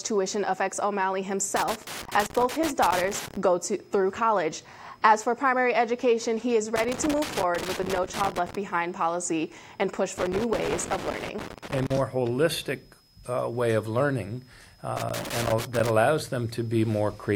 tuition affects O'Malley himself, as both his daughters go to, through college. As for primary education, he is ready to move forward with the No Child Left Behind policy and push for new ways of learning. A more holistic uh, way of learning uh, and that allows them to be more